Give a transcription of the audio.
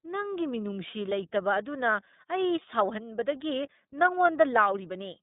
ꯅꯪꯒꯤ ꯃꯤꯅꯨꯡꯁꯤ ꯂꯩꯇꯕ ꯑꯗꯨꯅ ꯑꯩ ꯁꯥꯎꯍꯟꯕꯗꯒꯤ ꯅꯪꯉꯣꯟꯗ ꯂꯥꯎꯔꯤꯕꯅꯤ꯫